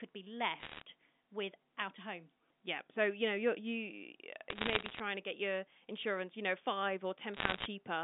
could be left without a home. Yeah. So you know you you you may be trying to get your insurance, you know, five or ten pound cheaper